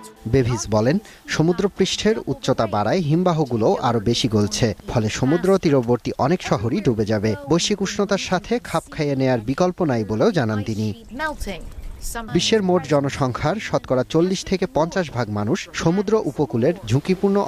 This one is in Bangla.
বেভিস বলেন সমুদ্রপৃষ্ঠের উচ্চতা বাড়ায় হিমবাহগুলো আরও বেশি গলছে ফলে সমুদ্র তীরবর্তী অনেক শহরই ডুবে যাবে বৈশ্বিক উষ্ণতার সাথে খাপ খাইয়ে নেয়ার বিকল্প নাই বলেও জানান তিনি বিশ্বের মোট জনসংখ্যার শতকরা চল্লিশ থেকে পঞ্চাশ ভাগ মানুষ সমুদ্র উপকূলের ঝুঁকিপূর্ণ